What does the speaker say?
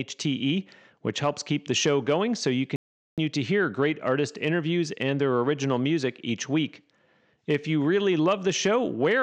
NHTE, which helps keep the show going so you can to hear great artist interviews and their original music each week. If you really love the show, wear